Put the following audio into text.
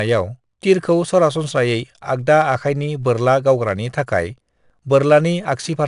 गावनायाव, तीरखौ सरासनस्रायै आगदा आखायनि बोरला गावग्रानि थाखाय बोरलानि आक्सि